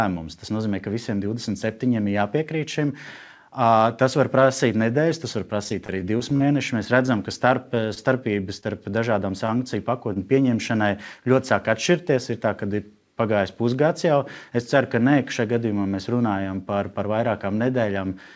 lēmums. Tas nozīmē, ka visiem 27 ir jāpiekrīt šim. Tas var prasīt nedēļas, tas var prasīt arī divus mēnešus. Mēs redzam, ka starp, starpības starp dažādām sankciju pakotņu pieņemšanai ļoti sāk atšķirties. Ir tā, ka ir pagājis pusgads jau. Es ceru, ka nē, ka šajā gadījumā mēs runājam par, par vairākām nedēļām,